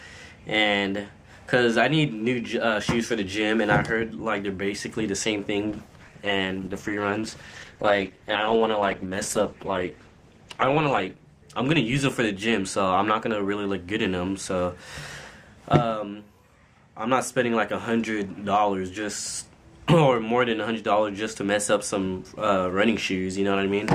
And because I need new uh, shoes for the gym and I heard like they're basically the same thing and the free runs. Like, and I don't want to like mess up like, I don't want to like, I'm going to use them for the gym so I'm not going to really look good in them. So, um, I'm not spending like a $100 just or more than $100 just to mess up some uh, running shoes, you know what I mean?